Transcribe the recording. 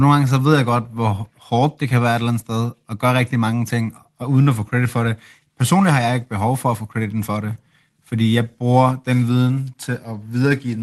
nogle gange så ved jeg godt, hvor hårdt det kan være et eller andet sted, og gøre rigtig mange ting, og uden at få credit for det. Personligt har jeg ikke behov for at få crediten for det, fordi jeg bruger den viden til at videregive den